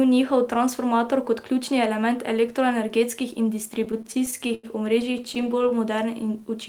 njihov transformator kot ključni element elektroenergetskih in distribucijskih omrežij čim bolj moderen in